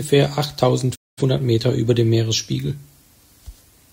ungefähr achttausendfünfhundert Meter über dem Meeresspiegel.